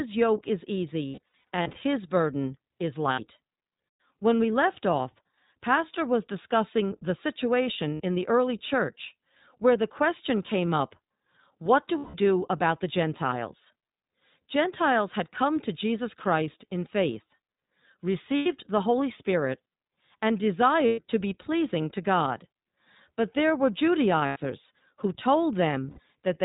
his yoke is easy and his burden is light. When we left off, Pastor was discussing the situation in the early church where the question came up what do do about the Gentiles? Gentiles had come to Jesus Christ in faith, received the Holy Spirit, and desired to be pleasing to God. But there were Judaizers who told them that